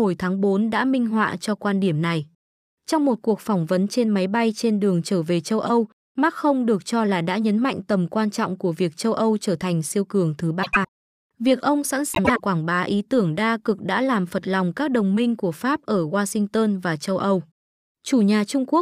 hồi tháng 4 đã minh họa cho quan điểm này. Trong một cuộc phỏng vấn trên máy bay trên đường trở về châu Âu, Mark không được cho là đã nhấn mạnh tầm quan trọng của việc châu Âu trở thành siêu cường thứ ba. Việc ông sẵn sàng quảng bá ý tưởng đa cực đã làm phật lòng các đồng minh của Pháp ở Washington và châu Âu chủ nhà Trung Quốc